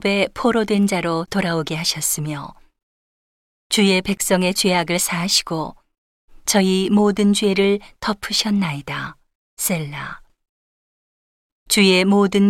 야곱의 포로된 자로 돌아오게 하셨으며 주의 백성의 죄악을 사하시고 저희 모든 죄를 덮으셨나이다. 셀라. 주의 모든